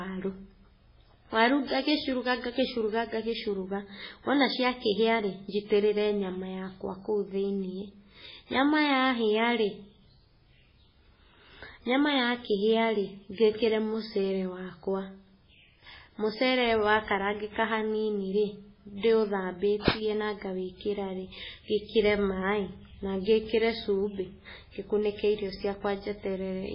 waru. Waru ngagĩciruga ngakĩciruga ngagĩciruga, wona ciakĩhĩa rĩ, njitĩrĩre nyama yakwa kũu thĩiniĩ. Nyama yahĩa rĩ, nyama yakĩhĩa rĩ, ngĩĩkĩra mũcere wakwa. Mũcere wakarangĩka hanini rĩ, ndĩ ũthambĩtie na ngawĩkĩra rĩ, ngĩĩkĩre maaĩ na ngĩĩkĩre cumbĩ, ngĩkunĩke irio ciakwa njeterere